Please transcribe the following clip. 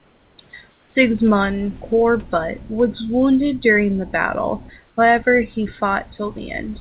Sigismund Korybut was wounded during the battle, however he fought till the end.